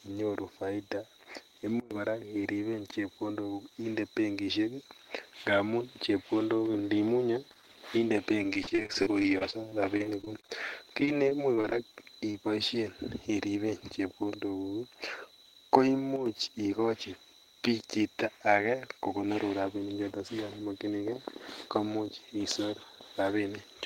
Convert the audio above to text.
inyoru faida, imuch kora iripen chepkondokuk indee benkishek ngamun indimunye indee benkishek sikoiyoso rapinikuk kit neimuch korak iboisien iripen chepkondokuk koimuch ikochi bii chito age kokonorun rapinichoton siyon imokyinigee komuch isor rapinichoton